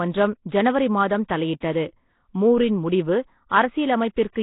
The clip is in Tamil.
நீதிமன்றம் ஜனவரி மாதம் தலையிட்டது, மூரின் முடிவு அரசியலமைப்பிற்கு